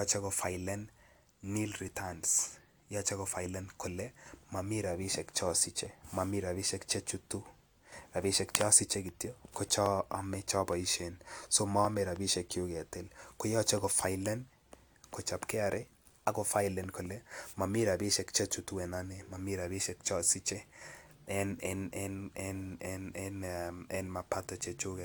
yoche kofilen nil returns yoche kofilen momi rabinik Che asiche momi rabisiek Che chutu momi rabisiek Che anome Che aboisien so moyome rabisiek kyuk ketil ko yoche kochob KRA ak kofilen kole Mami rabisiek Che chutu Mami Che chutu en mapato chechuk